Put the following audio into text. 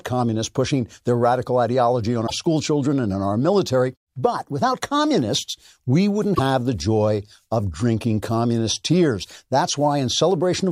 communists pushing their radical ideology on our school children and on our military. But without communists, we wouldn't have the joy of drinking communist tears. That's why, in celebration of